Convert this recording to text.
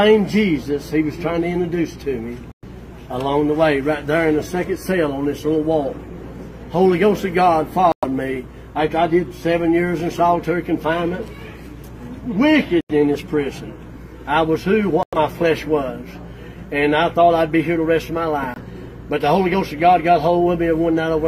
same Jesus he was trying to introduce to me along the way, right there in the second cell on this little wall. Holy Ghost of God followed me. I, I did seven years in solitary confinement. Wicked in this prison. I was who what my flesh was. And I thought I'd be here the rest of my life. But the Holy Ghost of God got hold of me one night over